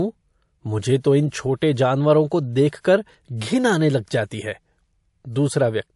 मुझ तो इन छोटे जानवरों को देखकर घिन आने लग जाती है। दूसरा व्यक्ति